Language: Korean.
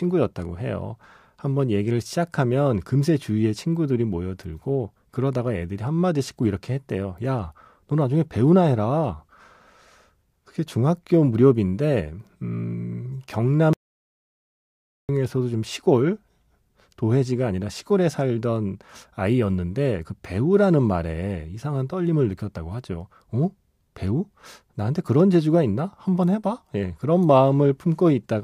친구였다고 해요. 한번 얘기를 시작하면 금세 주위에 친구들이 모여들고 그러다가 애들이 한마디씩 고 이렇게 했대요. 야, 너 나중에 배우나 해라. 그게 중학교 무렵인데 음, 경남 중에서도 좀 시골 도회지가 아니라 시골에 살던 아이였는데 그 배우라는 말에 이상한 떨림을 느꼈다고 하죠. 어? 배우? 나한테 그런 재주가 있나? 한번 해봐. 예, 그런 마음을 품고 있다가